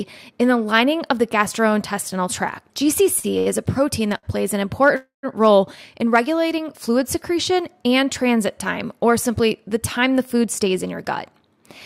in the lining of the gastrointestinal tract. GCC is a protein that plays an important role in regulating fluid secretion and transit time, or simply the time the food stays in your gut.